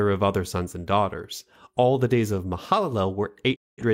of other sons and daughters. All the days of Mahalalel were